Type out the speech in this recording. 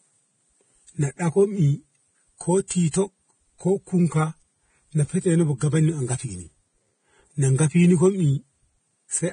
na ɗakom i ko tito ko kunka na kateno bu gabanno a gafini na gafini hom i se